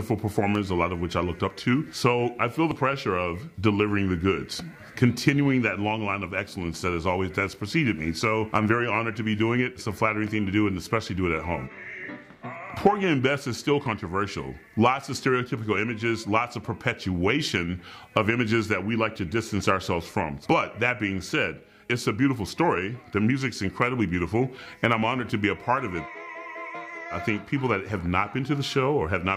performers, a lot of which I looked up to. So I feel the pressure of delivering the goods, continuing that long line of excellence that has always that's preceded me. So I'm very honored to be doing it. It's a flattering thing to do, and especially do it at home. Porgy and Bess is still controversial. Lots of stereotypical images, lots of perpetuation of images that we like to distance ourselves from. But that being said, it's a beautiful story. The music's incredibly beautiful, and I'm honored to be a part of it. I think people that have not been to the show or have not